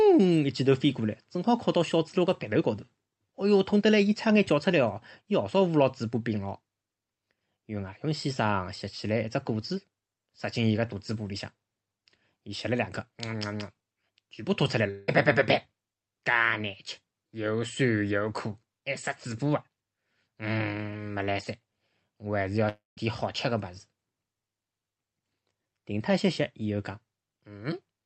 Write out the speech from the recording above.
嘣一记头飞过来，正好敲到小猪猡个鼻头高头。哎哟，痛得来！伊差眼叫出来哦，伊右手捂牢嘴巴柄哦。用啊，用先生拾起来一只果子，塞进伊个肚子部里向。伊拾了两个，嗯，嗯全部吐出来了，呸呸呸呸，噶难吃，又酸又苦，还塞嘴巴啊。嗯，没来塞，我还是要点好吃的物事。停他歇歇，伊又讲，嗯。